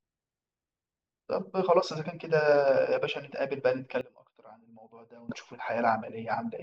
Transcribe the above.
طب خلاص اذا كان كده يا باشا نتقابل بقى نتكلم اكتر عن الموضوع ده ونشوف الحياه العمليه عامله